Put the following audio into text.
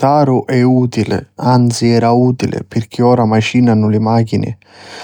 è utili, anzi era utili, pirchì ora macinanu li machini